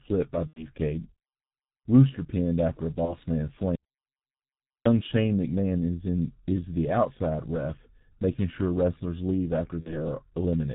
flip by Beefcake. Rooster pinned after a boss man slam. young Shane McMahon is in is the outside ref, making sure wrestlers leave after are eliminated.